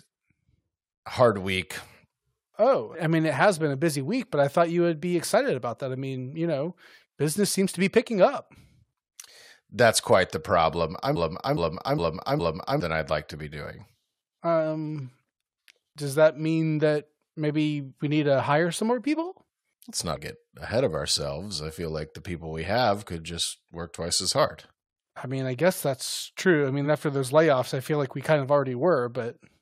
hard week. Oh, I mean, it has been a busy week, but I thought you would be excited about that. I mean, you know, business seems to be picking up. That's quite the problem. I'm than I'd like to be doing. Um, does that mean that maybe we need to hire some more people? Let's not get ahead of ourselves. I feel like the people we have could just work twice as hard. I mean, I guess that's true. I mean, after those layoffs, I feel like we kind of already were, but